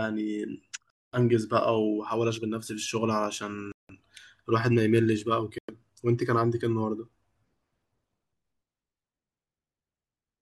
يعني انجز بقى واحاول اشغل نفسي في الشغل علشان الواحد ما يملش بقى وكده وانت كان عندك ايه النهارده